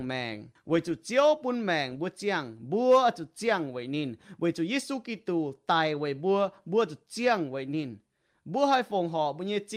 mèng với chú chiếu bùn mèng bùa chiang bùa chú chiang với nín với chú Giêsu Kitô với bùa bùa chú chiang với nín búa hai phòng họ búa như